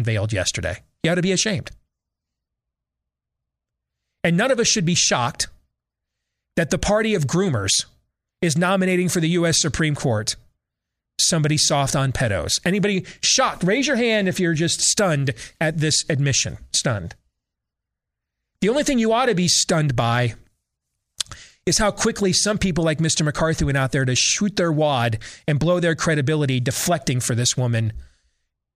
unveiled yesterday. He ought to be ashamed. And none of us should be shocked that the party of groomers is nominating for the U.S. Supreme Court somebody soft on pedos. Anybody shocked? Raise your hand if you're just stunned at this admission. Stunned. The only thing you ought to be stunned by is how quickly some people like Mr. McCarthy went out there to shoot their wad and blow their credibility deflecting for this woman.